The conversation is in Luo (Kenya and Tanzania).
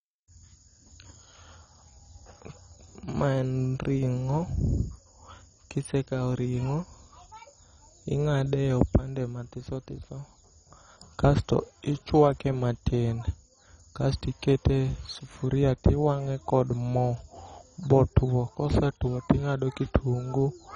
Ma en ring'o. Kise kaw ring'o ingade opande matiso tiso. Kasto ichwake matin. Kasto ikete sufria tiwang'e kod mo bo tuo. Kosetuo tingado kitungu